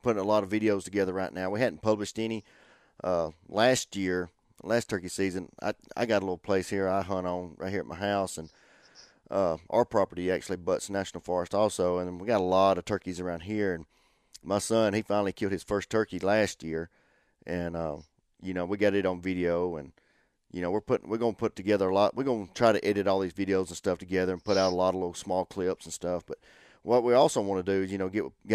putting a lot of videos together right now. We hadn't published any uh, last year last turkey season, I I got a little place here I hunt on right here at my house, and uh, our property actually butts national forest also, and we got a lot of turkeys around here. And my son, he finally killed his first turkey last year, and uh, you know we got it on video, and you know we're putting we're gonna put together a lot. We're gonna try to edit all these videos and stuff together and put out a lot of little small clips and stuff, but. What we also want to do is, you know, get